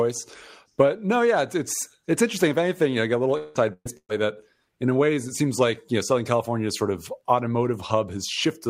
choice, but no, yeah, it's it's, it's interesting. If anything, you know, I get a little inside baseball that in a ways it seems like you know Southern California's sort of automotive hub has shifted